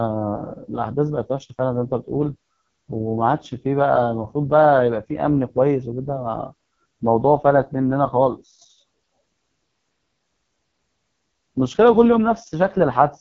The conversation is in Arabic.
الأحداث بقت وحشة فعلا زي ما أنت بتقول وما عادش فيه بقى المفروض بقى يبقى فيه أمن كويس وكده الموضوع فلت مننا خالص المشكلة كل يوم نفس شكل الحادثة